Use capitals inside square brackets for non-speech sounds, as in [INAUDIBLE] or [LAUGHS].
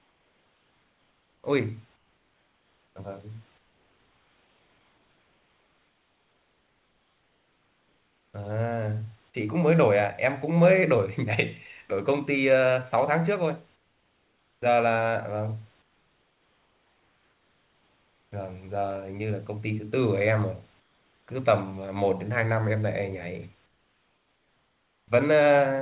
ôi, vâng. À, chị cũng mới đổi à, em cũng mới đổi [LAUGHS] nhảy, đổi công ty uh, 6 tháng trước thôi. Giờ là vâng, Vâng, giờ hình như là công ty thứ tư của em rồi. Cứ tầm à, một đến 2 năm em lại nhảy. Vẫn ờ,